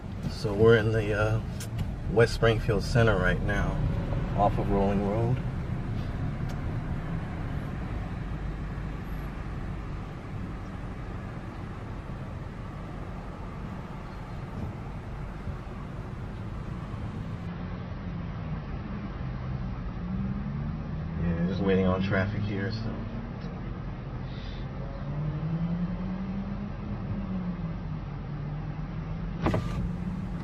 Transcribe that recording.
So we're in the uh, West Springfield Center right now, off of Rolling Road. just waiting on traffic here, so.